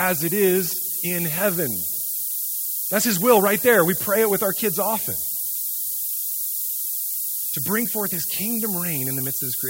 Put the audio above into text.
as it is in heaven. That's His will right there. We pray it with our kids often. To bring forth His kingdom reign in the midst of His